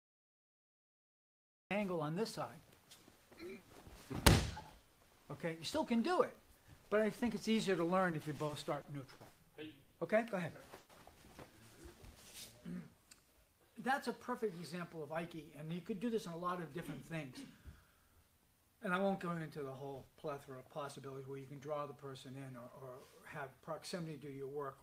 angle on this side. Okay, you still can do it, but I think it's easier to learn if you both start neutral. Okay, go ahead. That's a perfect example of Ike, and you could do this on a lot of different things and I won't go into the whole plethora of possibilities where you can draw the person in or, or have proximity do your work